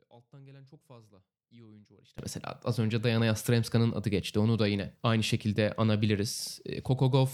mesela az önce Diana Yastremska'nın adı geçti. Onu da yine aynı şekilde anabiliriz. E, Coco